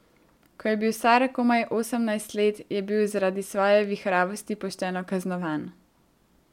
Ko je bil star komaj osemnajst let je bil zaradi svoje vihravosti pošteno kaznovan.